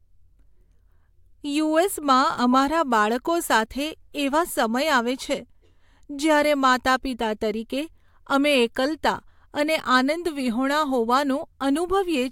You. S. માં અમારા બાળકો સાથે, એવા સમય આવે છે, જ્યારે માતાપિતા તરીકે અમે એકલતા અને આનંદ વિહોણા હોવાનું અનુભવીએ